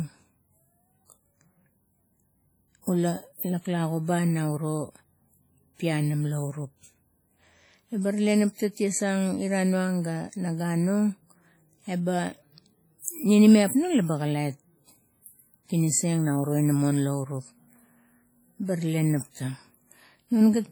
la laklago ba na uro pianam laurup. Leba rale naptang ties ang ira nung ga naga nung, ninimiap nung kalait pinis ang nauro inamon laurup, ba rale naptang. Non gat